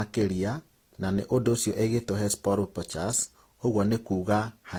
makĩria, na nĩ ũndũ ũcio ĩgĩĩtwo Hesperonychus, ũguo nĩ kuuga